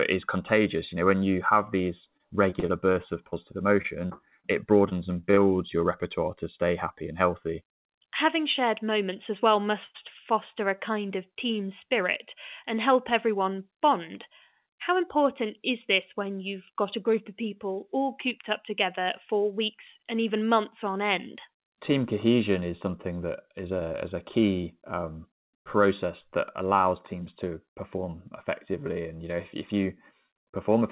but is contagious you know when you have these regular bursts of positive emotion it broadens and builds your repertoire to stay happy and healthy Having shared moments as well must foster a kind of team spirit and help everyone bond. How important is this when you've got a group of people all cooped up together for weeks and even months on end? Team cohesion is something that is a, is a key um, process that allows teams to perform effectively. Mm-hmm. And, you know, if, if you perform